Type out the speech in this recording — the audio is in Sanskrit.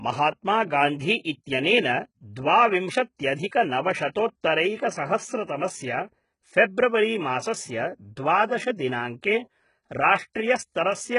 महात्मा गान्धी इत्यनेन द्वाविंशत्यधिकनवशतोत्तरैकसहस्रतमस्य फेब्रुवरीमासस्य द्वादश दिनाङ्के, राष्ट्रियस्तरस्य